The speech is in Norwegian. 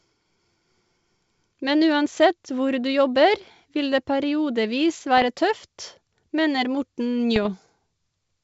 Men uansett hvor du jobber , vil det periodevis være tøft, mener Morten Njå.